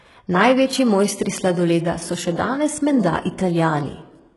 Največji mojstri sladoleda so še danes menda Italijani.